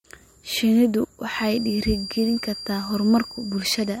Shinnidu waxay dhiirigelin kartaa horumarka bulshada.